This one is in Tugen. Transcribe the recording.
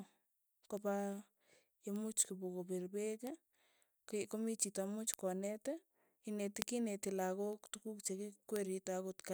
kopa imuch kipokopir peek, ke komii chito much koneet ineti kineti lakok tukuk che kikweritoi akot